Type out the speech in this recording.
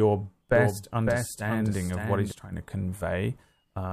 your best understanding of what he's trying to convey,